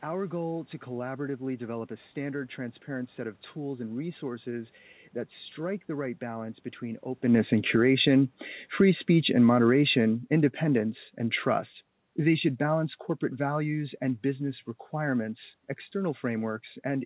our goal to collaboratively develop a standard, transparent set of tools and resources that strike the right balance between openness and curation, free speech and moderation, independence and trust. They should balance corporate values and business requirements, external frameworks, and